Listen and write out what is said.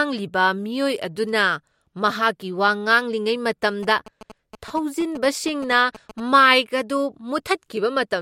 ꯉꯥꯡꯂꯤꯕ ꯃꯤꯑꯣꯏ ꯑꯗꯨꯅ ꯃꯍꯥꯛꯀꯤ ꯋꯥ ꯉꯥꯡꯂꯤꯉꯩ ꯃꯇꯝꯗ ꯊꯧꯁꯤꯟꯕꯁꯤꯡꯅ ꯃꯥꯏꯛ ꯑꯗꯨ ꯃꯨꯊꯠꯈꯤꯕ ꯃꯇꯝꯗ